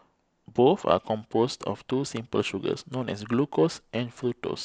both are composed of two simple sugars known as glucose and fructose